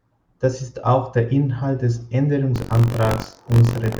Das ist auch der Inhalt des Änderungsantrags unserer